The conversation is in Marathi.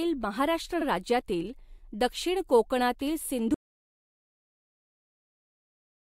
महाराष्ट्र राज्यातील दक्षिण कोकणातील सिंधुदुर्ग